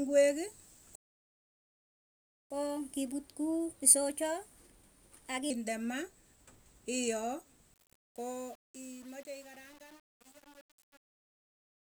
ingwekii koo ngiput kuu isochoo akinde maa iyoo koo imache ikarangen neiyame pesyonoe, koo ikarangan